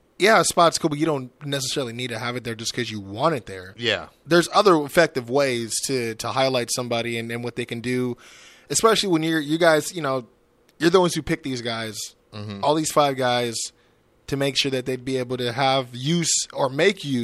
yeah, a spot's cool, but you don't necessarily need to have it there just because you want it there. Yeah. There's other effective ways to to highlight somebody and, and what they can do, especially when you're you guys, you know, you're the ones who pick these guys, mm-hmm. all these five guys, to make sure that they'd be able to have use or make